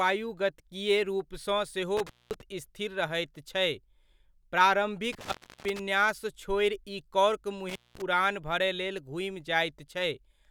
वायुगतिकीय रूपसँ सेहो स्थिर रहैत छै, प्रारम्भिक अभिविन्यास छोड़ि ई कॉर्क मुँहेँ उड़ान भरय लेल घूमि जाइत छै